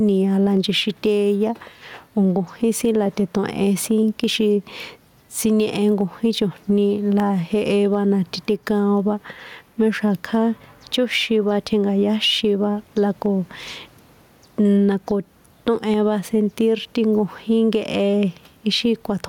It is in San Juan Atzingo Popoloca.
nia̱ la nchexiteyá o̱ nkojín la tetue̱hen sin kixin siniehe nkojín chojni la jehe va la titekaon va, méxra̱ kjá chóxin va tjenka̱yáxin va la ko, nn nako tohen va sentir ti nkojín nkehe ixi